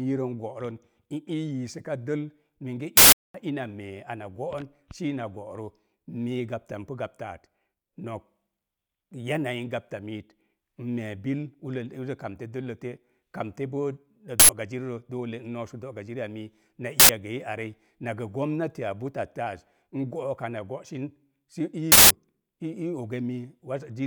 miirə n go'rən, ni yiisəka dəl, minge ii maa ina mee ana go'on siina go'orə. mii gapta npu gapta at, nok gapta miit, n mee bill wel uzə kamte, kamte boo na do'ga jirirə, doole n noosək do'ga jiri a min na iya gə i arei, na gə gomnati a botattə az, n go'ok gorsin, sə ii gə sə i oge mii waza ziiza